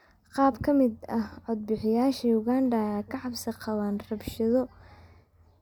Qaar badan oo ka mid ah codbixiyaasha Uganda ayaa ka cabsi qaba rabshado